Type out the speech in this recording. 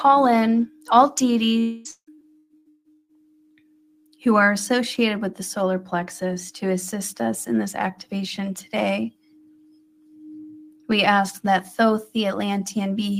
call in all deities who are associated with the solar plexus to assist us in this activation today. We ask that Thoth the Atlantean be